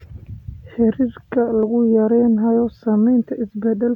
Heerarka lagu yaraynayo saamaynta isbeddelka cimiladu waa sarreeyaan.